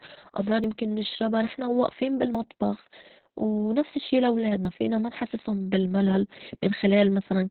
أمرار يمكن نشربا نحن وائفين بالمطبخ. ونفس الشّي لا ولادنا فينا ما نحسّسُن بالملل من خلال مسلاً